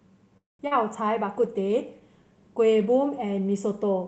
Yao Cai Bak Kut Teh Kuih Bom and Mee Soto